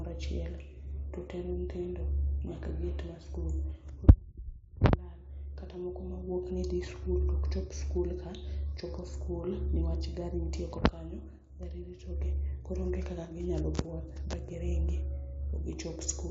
achiel totero nyithindo nyaka gate mar skul kata moko mawuok nidhi skul tok chop skul ka chopo skul niwach gari nitie oko kanyo, gari ritogi koro onge kaka ginyalo bwoth magiringi maok gichop skul.